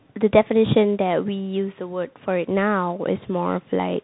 the definition that we use the word for it now is more of like